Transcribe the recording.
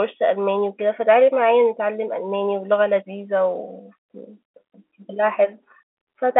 كورس الماني وكده فتعالي معايا نتعلم الماني ولغة لذيذة و كلها حلو فتعالي